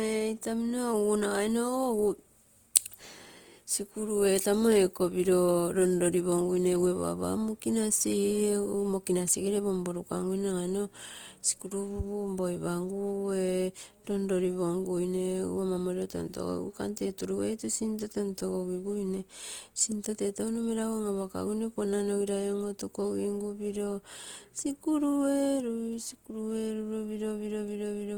ee itamino egu, nagainogo ogu, sikuru etamo ekopiro lomioliponguine, egu ee papa mokinasi egu moki nasigere ponporukangui nagaimo sikuru punpunpainagu ee lonloriponguine ee ama morilo tontogogigui. Sinto tee touno melagu an-apakaguine kuanainogirai on-otu go gi gu piro lo sikuru erui. Sikuru eruro piro piro